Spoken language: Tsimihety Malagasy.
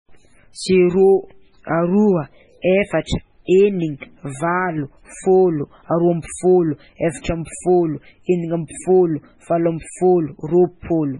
Zero, aroa, efatra, eniny, valo, fôlo, aroa amby fôlo, efatra amby fôlo, eniny amby fôlo, valo amby fôlo, rôpolo.